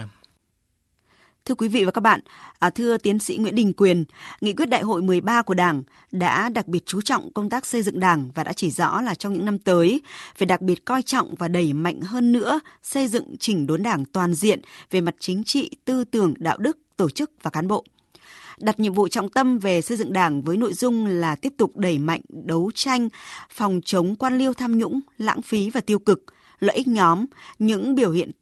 Thưa quý vị và các bạn, à, thưa tiến sĩ Nguyễn Đình Quyền, nghị quyết đại hội 13 của Đảng đã đặc biệt chú trọng công tác xây dựng Đảng và đã chỉ rõ là trong những năm tới phải đặc biệt coi trọng và đẩy mạnh hơn nữa xây dựng chỉnh đốn Đảng toàn diện về mặt chính trị, tư tưởng, đạo đức, tổ chức và cán bộ đặt nhiệm vụ trọng tâm về xây dựng Đảng với nội dung là tiếp tục đẩy mạnh đấu tranh phòng chống quan liêu tham nhũng, lãng phí và tiêu cực, lợi ích nhóm, những biểu hiện